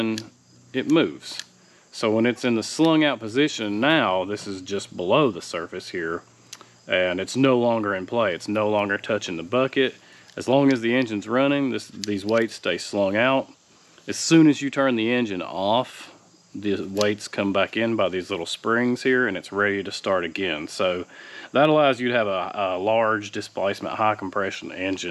it moves. So when it's in the slung out position now, this is just below the surface here, and it's no longer in play. It's no longer touching the bucket as long as the engine's running, this, these weights stay slung out. As soon as you turn the engine off, the weights come back in by these little springs here and it's ready to start again. So that allows you to have a, a large displacement, high compression engine,